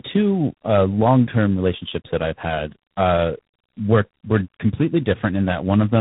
two uh, long term relationships that I've had uh, were were completely different in that one of them